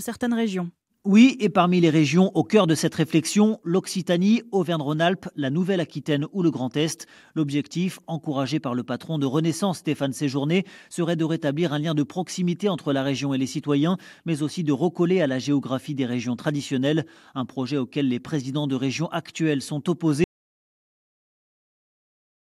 certaines régions. Oui, et parmi les régions au cœur de cette réflexion, l'Occitanie, Auvergne-Rhône-Alpes, la Nouvelle-Aquitaine ou le Grand Est, l'objectif, encouragé par le patron de Renaissance Stéphane Séjourné, serait de rétablir un lien de proximité entre la région et les citoyens, mais aussi de recoller à la géographie des régions traditionnelles, un projet auquel les présidents de régions actuelles sont opposés,